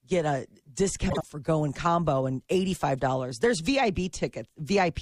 get a discount for going combo and $85. There's VIP tickets, VIP